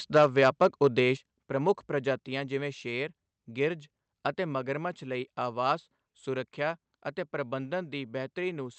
ਇਸ ਦਾ ਵਿਆਪਕ ਉਦੇਸ਼ ਪ੍ਰਮੁੱਖ ਪ੍ਰਜਾਤੀਆਂ ਜਿਵੇਂ ਸ਼ੇਰ, ਗਿਰਝ ਅਤੇ ਮਗਰਮੱਛ ਲਈ ਆਵਾਸ, ਸੁਰੱਖਿਆ ਅਤੇ ਪ੍ਰਬੰਧਨ ਦੀ ਬਿਹਤਰੀ ਨੂੰ